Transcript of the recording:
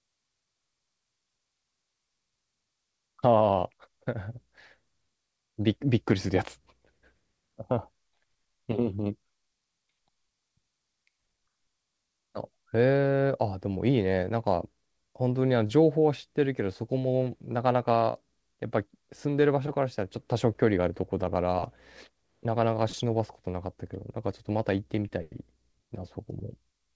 ああ、びっ、びっくりするやつ。うんうんあへえ、あ、でもいいね。なんか、本当にあの情報は知ってるけど、そこもなかなか、やっぱり住んでる場所からしたらちょっと多少距離があるとこだから、なかなか忍ばすことなかったけど、なんかちょっとまた行ってみたいな、そこも。